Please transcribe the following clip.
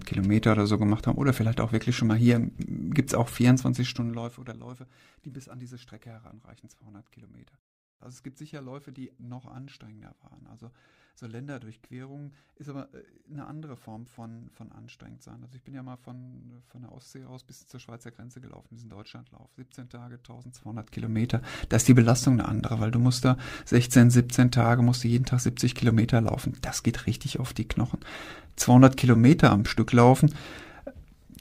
Kilometer oder so gemacht haben. Oder vielleicht auch wirklich schon mal hier gibt es auch 24-Stunden-Läufe oder Läufe, die bis an diese Strecke heranreichen, 200 Kilometer. Also es gibt sicher Läufe, die noch anstrengender waren. Also so Länderdurchquerungen ist aber äh, eine andere Form von, von anstrengend sein. Also ich bin ja mal von, von der Ostsee aus bis zur Schweizer Grenze gelaufen, diesen Deutschlandlauf. 17 Tage, 1200 Kilometer. Da ist die Belastung eine andere, weil du musst da 16, 17 Tage, musst du jeden Tag 70 Kilometer laufen. Das geht richtig auf die Knochen. 200 Kilometer am Stück laufen,